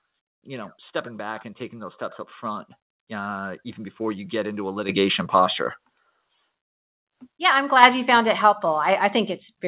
you know, stepping back and taking those steps up front, uh, even before you get into a litigation posture. Yeah, I'm glad you found it helpful. I, I think it's